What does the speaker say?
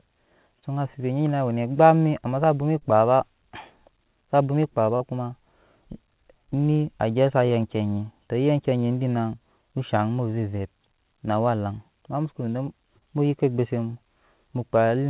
suŋ amfibi anyinɛ we ne egbamni amma saa bwoma saa kpaa ba saa bwoma ekaa ba kuma eni bwoma saa yen eki any to yen eke any dina ushaŋ mu vep eve na awa laŋ ama mu soko e dɔɔ mu yik ke egbuse mu mu kpaa ali